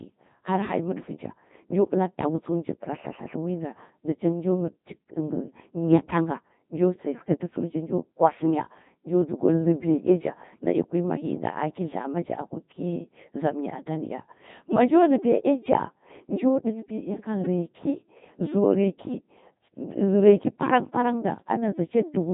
har hamji mədasəkə cika aiki har hamyi maɗarja njo bəla tagu tsəu ja paratlatla tatla winda nachangə njo mərti ənghəu njo siya hətə tsəu njo kwasəmja njo ɗzzgwa ləɓiya ea ja, naea kuli mahii inda ki ɗla’ama ja a ku ki zamənya aɗamə ea manjo ləɓiya ea ja, njo dəlɓiya ea ka reki, zeaa reki, reki nɗa parang parang nda ana ɗzacha dugu